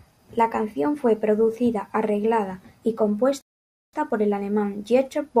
La canción fue producida, arreglada y compuesta por el alemán Dieter